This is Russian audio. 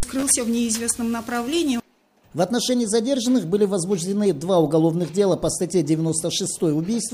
скрылся в неизвестном направлении. В отношении задержанных были возбуждены два уголовных дела по статье 96 убийства